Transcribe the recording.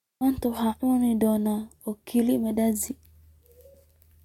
Maanta waxaan cuni doonaa oo kaliya mandazi